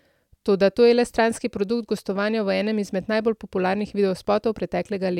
Toda to je le stranski produkt gostovanja v enem izmed najbolj popularnih videospotov preteklega